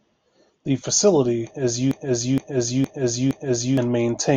The facility is used and maintain